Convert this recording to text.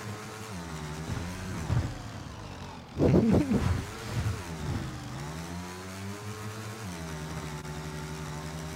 we're